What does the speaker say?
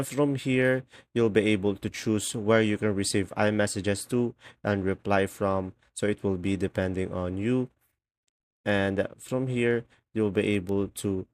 from here, you'll be able to choose where you can receive iMessages to and reply from. So it will be depending on you and from here you'll be able to